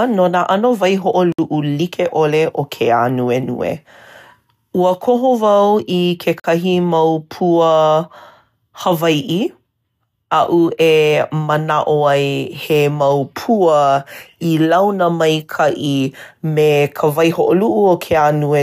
no nā ʻano waihoʻoluʻu like ʻole o ke ānuenue. Ua koho wau i kekahi mau pua Hawaiʻi aʻu e manaʻo ai he mau pua i launa maikaʻi me ka waihoʻoluʻu o ke